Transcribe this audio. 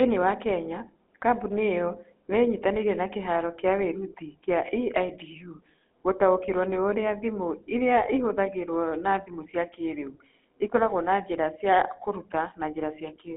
Thĩinĩ wa Kenya, kambuni ĩyo nĩ ĩnyitanĩire na kĩharo kĩa wĩruti kĩa EIDU gũtaũkĩrũo nĩ ũrĩa thimũ iria ihũthagĩrũo na thimũ cia kĩĩrĩu ikoragwo na njĩra cia kũruta na njĩra cia